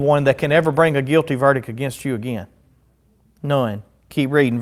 that can ever bring a guilty verdict against you again? None. Keep reading